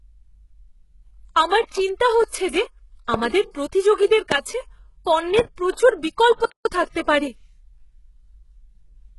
আমার চিন্তা হচ্ছে যে আমাদের প্রতিযোগীদের কাছে পণ্যের প্রচুর বিকল্প থাকতে পারে।